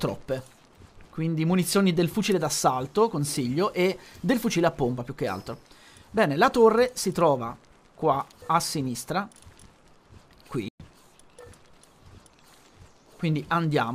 troppe. Quindi munizioni del fucile d'assalto, consiglio, e del fucile a pompa più che altro. Bene, la torre si trova qua a sinistra, qui. Quindi andiamoci